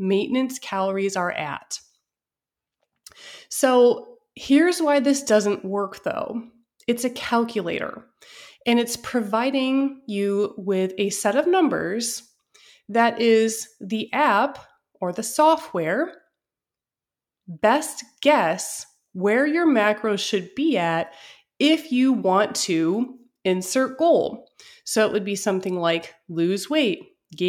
maintenance calories are at. So, Here's why this doesn't work though it's a calculator, and it's providing you with a set of numbers that is the app or the software best guess where your macros should be at if you want to insert goal. So it would be something like lose weight,